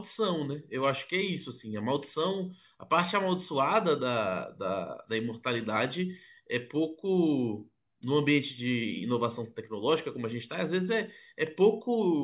maldição, né? Eu acho que é isso, assim. A maldição, a parte amaldiçoada da, da, da imortalidade é pouco. No ambiente de inovação tecnológica, como a gente está, às vezes é, é pouco.